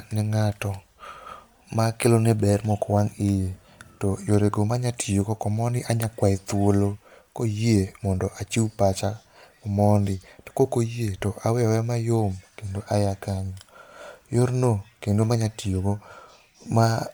ne ng'ato, makelone ber mokwang' iye, to yorego manyatiogo, komondi anyakwae thuolo koyie mondo achiw pacha mondi, to kok oyie to aweyaweya mayom kendo aya kanyo. Yorno kendo manyatiogo ma